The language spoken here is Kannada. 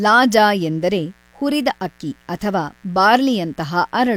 ಲಾಜಾ ಎಂದರೆ ಹುರಿದ ಅಕ್ಕಿ ಅಥವಾ ಬಾರ್ಲಿಯಂತಹ ಅರಳು.